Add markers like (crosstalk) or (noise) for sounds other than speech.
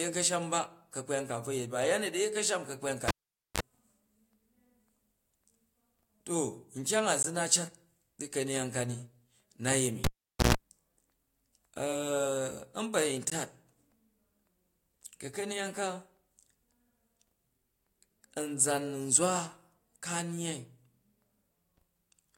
yet ka̱rham ba, ka̱kpyang ka a̱ bvo yet ba, a̱yanet a̱yet ka̱rham ka̱kpyang ka To nkyang a za na cat di ka̱neyang ka ni nayemi (hesitation) a̱mbayintat, ku ka̱reyang ka a̱nzan zwa ka nnyyai